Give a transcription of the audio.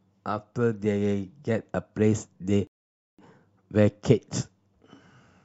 after they get a place they vacate